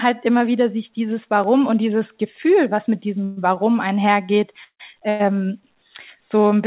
halt immer wieder sich dieses Warum und dieses Gefühl, was mit diesem Warum einhergeht, ähm, so ein